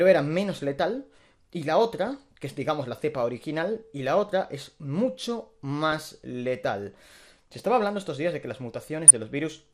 era menos letal. Y la otra, que es digamos la cepa original, y la otra es mucho más letal. Se estaba hablando estos días de que las mutaciones de los virus